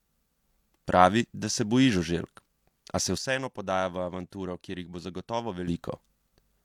Pravi, da se boji žuželk, a se vseeno podaja v avanturo, kjer jih bo zagotovo veliko.